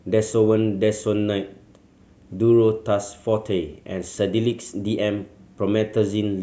Desowen Desonide Duro Tuss Forte and Sedilix D M Promethazine